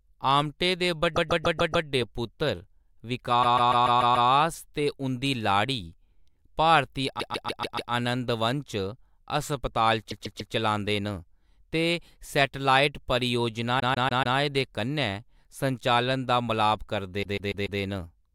आमटे दे बड्डे पुत्तर, विकास ते उंʼदी लाड़ी, भारती आनंदवन च हस्पताल चलांदे न ते सैटलाइट परियोजनाएं दे कन्नै संचालन दा मलाप करदे न।